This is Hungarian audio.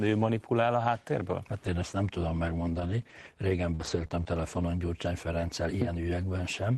ő manipulál a háttérből? Hát én ezt nem tudom megmondani. Régen beszéltem telefonon Gyurcsány Ferenccel, ilyen ügyekben sem.